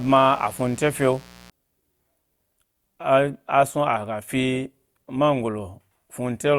bma a fnu nte fi’o a, a snu aga fi mangolo a fnuntelo,